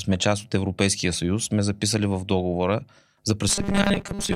сме част от Европейския съюз, сме записали в договора, за присъединяване към Съюза,